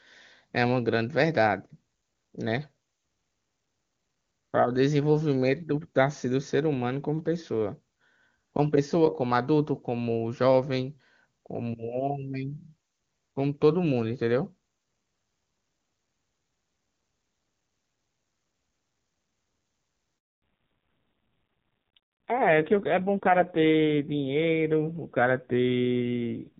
é uma grande verdade, né? Para o desenvolvimento do, da, do ser humano como pessoa. Como pessoa, como adulto, como jovem, como homem, como todo mundo, entendeu? É, é que eu- é bom o cara ter dinheiro, o cara ter